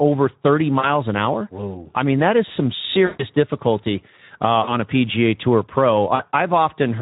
over 30 miles an hour. Whoa. I mean, that is some serious difficulty uh, on a PGA Tour pro. I- I've often